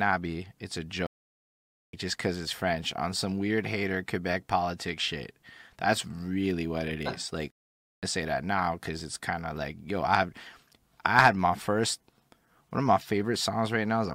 nah, B, it's a joke. just because it's French on some weird hater Quebec politics shit. That's really what it is. Like, to say that now because it's kind of like, yo, I, have, I had my first, one of my favorite songs right now is a